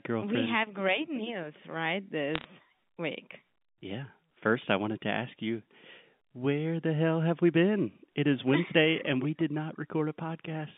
girlfriend. We have great news, right? This week. Yeah, First, I wanted to ask you, where the hell have we been? It is Wednesday, and we did not record a podcast